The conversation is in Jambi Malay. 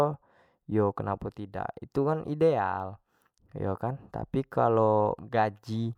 yo kenapo tidak, itu kan idealyo kan, tapi kalua gaji